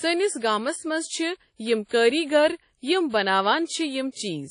سٲنِس گامَس منٛز چھِ یِم کٲرۍگر یِم بَناون چھِ یِم چیٖز۔